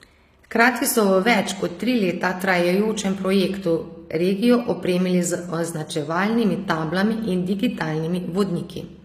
Hkrati so v več kot tri leta trajajočem projektu regijo opremili z označevalnimi tablami in digitalnimi vodniki.